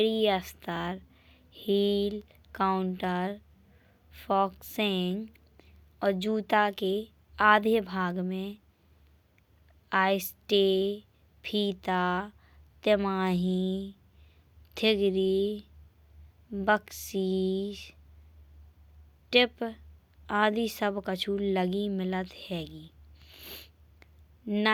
एड़ी ऐस्टर heel counter foxing. और जूता के आधे भाग में आइस्टे फीता तिमाही ठिगरी बक्सीस टिप आदि। सब कछु मिलत हैंगी